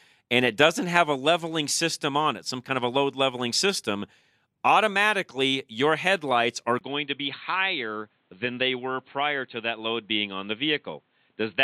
and it doesn't have a leveling system on it some kind of a load leveling system automatically your headlights are going to be higher than they were prior to that load being on the vehicle does